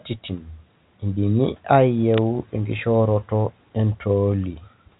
atitin. indim niyieu enkishoroto entolii.